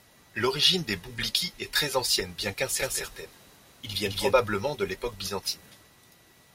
L'origine des boubliki est très ancienne bien qu'incertaine, ils viennent probablement de l'époque byzantine.